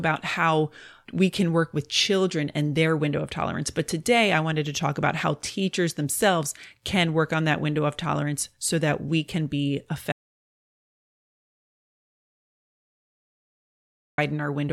about how we can work with children and their window of tolerance. But today I wanted to talk about how teachers themselves can work on that window of tolerance so that we can be effective widen our window